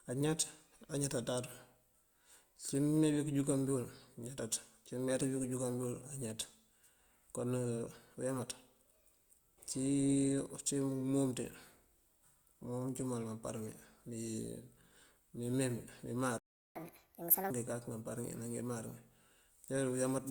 añáaţ áñátáaţum. Uncí mëëme bí këënjúnkáambí uwul añáaţaţ, uncí mëëmenţ bí këënjúnkáambí uwul añáaţ. Kon uyámaţ uncí umum ţí, umum ngëëncúmal ngaampar ngí, ngíimengí ngíimáar ngí, ndí ngëësáloŋ ngínkak ngáampar ngí dí ngíimáar ngí, ajoonjá uyámaţ